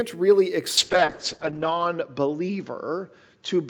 really expect a non believer to